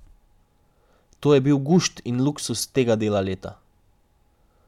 To je bil gušt in luksuz tega dela leta.